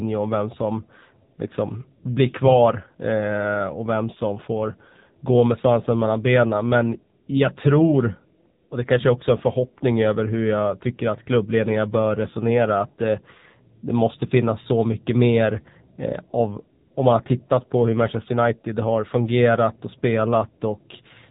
om vem som liksom blir kvar eh, och vem som får gå med svansen mellan benen. Men jag tror, och det kanske också är en förhoppning över hur jag tycker att klubbledningar bör resonera, att eh, det måste finnas så mycket mer eh, av om man har tittat på hur Manchester United har fungerat och spelat och